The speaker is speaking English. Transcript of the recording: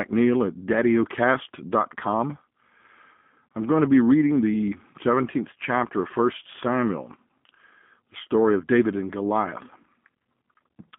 McNeil at daddyocast.com. I'm going to be reading the 17th chapter of 1 Samuel, the story of David and Goliath.